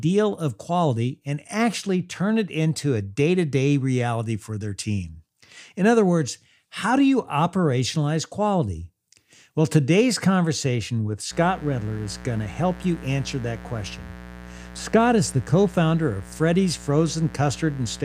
ideal of quality and actually turn it into a day to day reality for their team. In other words, how do you operationalize quality? Well, today's conversation with Scott Redler is going to help you answer that question. Scott is the co founder of Freddy's Frozen Custard and